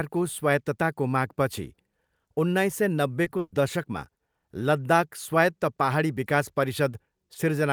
स्वायत्तताको मागपछि उन्नाइस सय नब्बेको दशकमालद्दाख स्वायत्त पाहाडी विकास परिषद सिर्जना